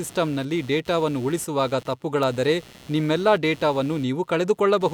ಸಿಸ್ಟಂನಲ್ಲಿ ಡೇಟಾವನ್ನು ಉಳಿಸುವಾಗ ತಪ್ಪುಗಳಾದರೆ, ನಿಮ್ಮೆಲ್ಲಾ ಡೇಟಾವನ್ನು ನೀವು ಕಳೆದುಕೊಳ್ಳಬಹುದು.